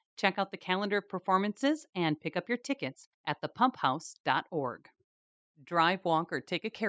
Check out the calendar of performances and pick up your tickets at thepumphouse.org. Drive, walk, or take a